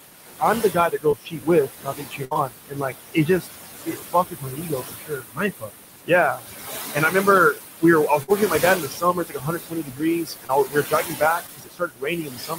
I'm the guy that girls cheat with, not they cheat on. And like it just it fucked with my ego for sure. Mind fuck. Yeah. And I remember we were I was working with my dad in the summer. It's like 120 degrees, and I, we were driving back because it started raining in the summer one